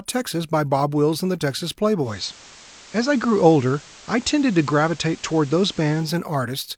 Texas by Bob Wills and the Texas Playboys. As I grew older, I tended to gravitate toward those bands and artists